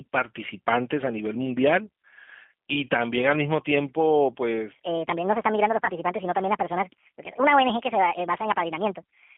participantes a nivel mundial Y también al mismo tiempo, pues eh, también no se están migrando los participantes, sino también las personas, porque es una ONG que se ba- eh, basa en apadrinamiento.